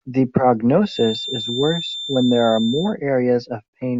The prognosis is worse when there are more areas of pain